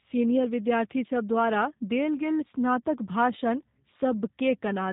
senior विद्यार्थीसभ द्वारा देल गेल स्नातक भाषण सभकेँ कना